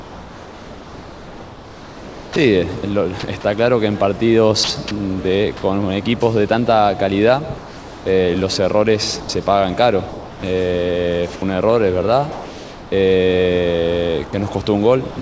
Sí, está claro que en partidos mm, de, con equipos de tanta calidad eh, los errores se pagan caro. Eh, fue un error, es verdad. Eh, nos costó un gol,